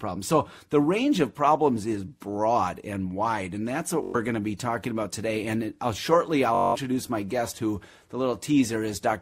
problems. So the range of problems is broad and wide, and that's what we're going to be talking about today. And I'll, shortly, I'll introduce my guest, who the little teaser is Dr.